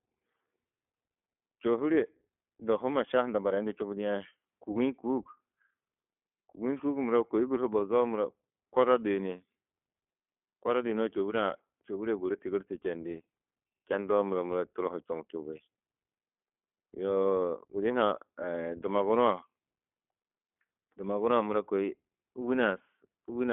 Čôhure dohu maša hunda barayundu čubudiã, kûgiikuuk, kûgiikuuk muro kôi guru hu bozoo muro, korro duyini, korro duyunoo čôhure-ã, čôhure guru tigurtu čendi, čendoo muro, muro turo ho čoŋu čubi, yoo gudi hunã dumaguru-ã, dumaguru-ã muro kôi wûne-ã